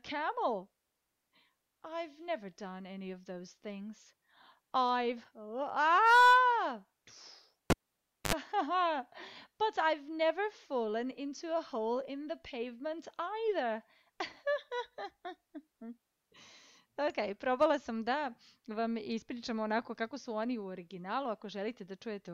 camel. I've never done any of those things. I've ah! Haha! But I've never fallen into a hole in the pavement either. ok, probala sam da vam ispričam onako kako su oni u originalu. Ako želite da čujete